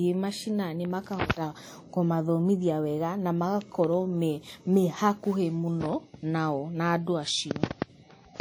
mashinani makahota kũmathomithia wega, na magakorwo mehakuhĩ mũno nao, na andũ acio.